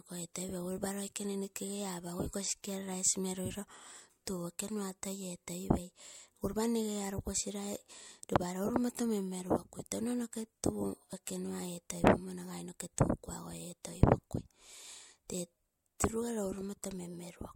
nokoo etoipegui, ropa loikene nokege alagui ikoo skel rice toi tutu ekenaa etoi pei, egu ropa rege anekosi. Lai ropa louromoto mem-mem ruo kai. Touno noke tuu ekenaa etoi pomo, nagai noke tuu ekenua etoi pokui tee turugue loi lommotoo mem